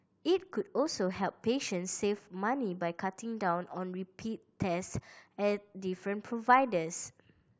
it could also help patients save money by cutting down on repeat tests at different providers